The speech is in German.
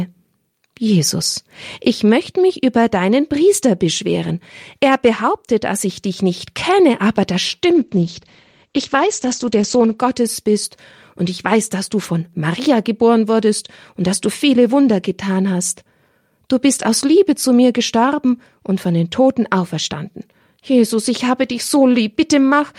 Jesus, ich möchte mich über deinen Priester beschweren. Er behauptet, dass ich dich nicht kenne, aber das stimmt nicht. Ich weiß, dass du der Sohn Gottes bist, und ich weiß, dass du von Maria geboren wurdest und dass du viele Wunder getan hast. Du bist aus Liebe zu mir gestorben und von den Toten auferstanden. Jesus, ich habe dich so lieb, bitte mach,